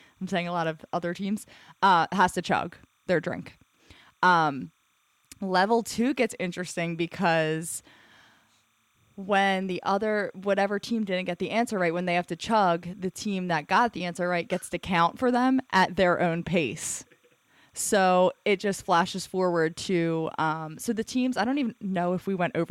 I'm saying a lot of other teams, uh, has to chug their drink. Um, level two gets interesting because when the other whatever team didn't get the answer right when they have to chug the team that got the answer right gets to count for them at their own pace so it just flashes forward to um, so the teams i don't even know if we went over